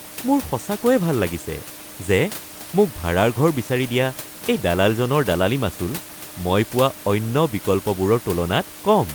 মোৰ সঁচাকৈ ভাল লাগিছে যে মোক ভাড়াৰ ঘৰ বিচাৰি দিয়া এই দালালজনৰ দালালী মাচুল মই পোৱা অন্য বিকল্পবোৰৰ তুলনাত কম।